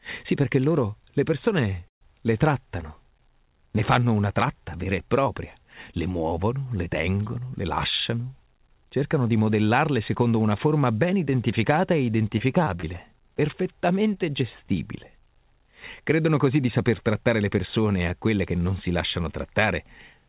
Sì, perché loro le persone le trattano. Ne fanno una tratta vera e propria. Le muovono, le tengono, le lasciano. Cercano di modellarle secondo una forma ben identificata e identificabile, perfettamente gestibile. Credono così di saper trattare le persone e a quelle che non si lasciano trattare